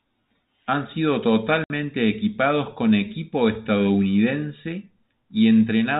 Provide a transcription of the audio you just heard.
Han sido totalmente equipados con equipo estadounidense y entrenados